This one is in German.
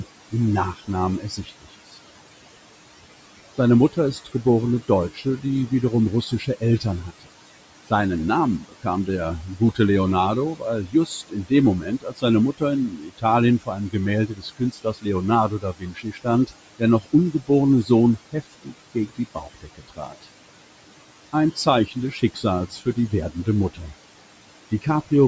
im Nachnamen ersichtlich ist. Seine Mutter ist geborene Deutsche, die wiederum russische Eltern hatte. Seinen Namen bekam der gute Leonardo, weil just in dem Moment, als seine Mutter in Italien vor einem Gemälde des Künstlers Leonardo da Vinci stand, der noch ungeborene Sohn heftig gegen die Bauchdecke trat. Ein Zeichen des Schicksals für die werdende Mutter. DiCaprio